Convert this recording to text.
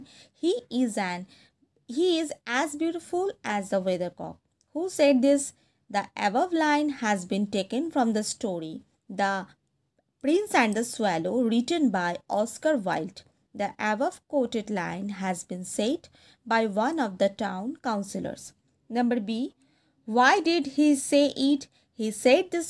he is an he is as beautiful as the weathercock. Who said this? The above line has been taken from the story The Prince and the Swallow written by Oscar Wilde. The above quoted line has been said by one of the town councillors. Number B. Why did he say it? He said these